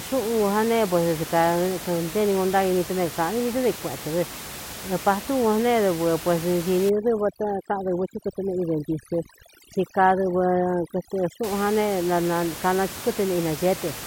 xúꞌun ku an ne pueso i aɨnténi ūun ntáini tɨ́ ne kāꞌan i ni tɨ́ ntei kueꞌen tā̄ dɨ patún ū neé dɨvɨ pues nchīni ñu dɨvɨ tɨ́ káꞌan dɨvɨ chukutɨ neꞌiventisɨ ti kadɨvɨ kɨtɨ xúꞌun jan ne kana chukútɨneꞌinageé tɨ